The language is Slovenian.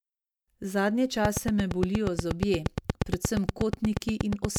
Zadnje čase me bolijo zobje, predvsem kotniki in